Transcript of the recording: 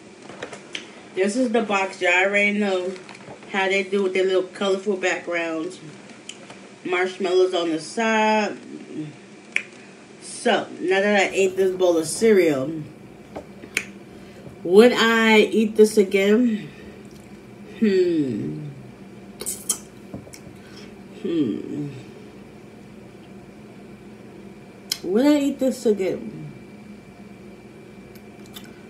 This is the box. Y'all already know how they do with their little colorful backgrounds. Marshmallows on the side. So, now that I ate this bowl of cereal, would I eat this again? Hmm. Hmm. Would I eat this again?